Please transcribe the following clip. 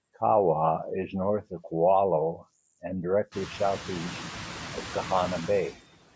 Kaaawa is north of Kualoa and directly southeast of Kahana Bay.